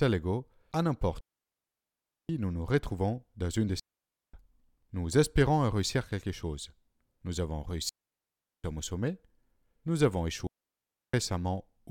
l'ego, à n'importe vie, nous nous retrouvons dans une de Nous espérons réussir quelque chose. Nous avons réussi, sommes au sommet. Nous avons échoué récemment ou